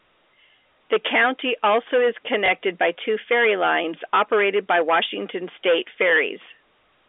The county also is connected by two ferry lines operated by Washington State Ferries.